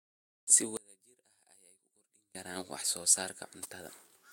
Si wada jir ah ayay u kordhin karaan wax soo saarka cuntada.